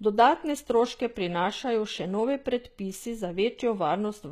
Dodatne stroške prinašajo še novi predpisi za večjo varnost